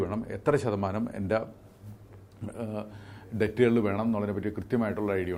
വേണം എത്ര ശതമാനം എൻ്റെ ഡെറ്റുകളിൽ വേണം എന്നുള്ളതിനെ പറ്റി കൃത്യമായിട്ടുള്ള ഐഡിയ